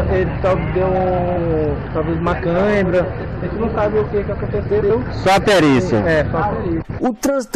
ele talvez deu um, talvez uma cãibra, a gente não sabe o que, que aconteceu. Só a perícia. É, só a perícia. O trânsito